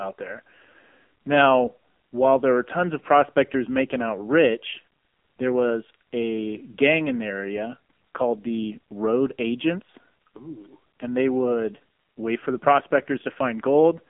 out there. Now, while there were tons of prospectors making out rich, there was a gang in the area called the Road Agents. Ooh. And they would wait for the prospectors to find gold,